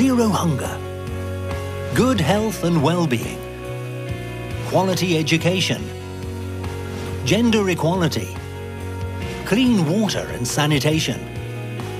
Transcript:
zero hunger, good health and well-being, quality education, gender equality, clean water and sanitation,